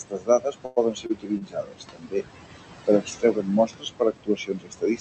Aquestes dades poden ser utilitzades, també, per extreure'n mostres per a actuacions estadístiques